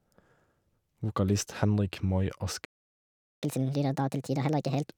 Vokalist Henrik Moy Askildsen lyder da til tider heller ikke helt